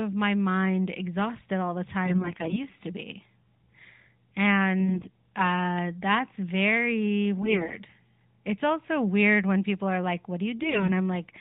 of my mind, exhausted all the time, like I used to be. And uh, that's very weird. It's also weird when people are like, What do you do? And I'm like,